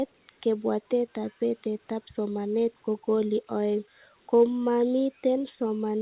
kabwatetab betetab somanet ko koli aeng, ko nmamiten somanet